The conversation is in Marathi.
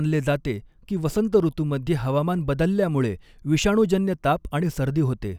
मानले जाते की वसंत ऋतूमध्ये हवामान बदलल्यामुळे विषाणूजन्य ताप आणि सर्दी होते.